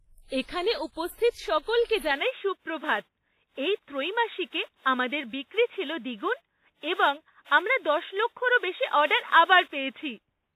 এখানে উপস্থিত সকলকে জানাই সুপ্রভাত। এই ত্রৈমাসিকে আমাদের বিক্রি ছিল দ্বিগুণ এবং আমরা দশ লক্ষরও বেশি অর্ডার আবার পেয়েছি।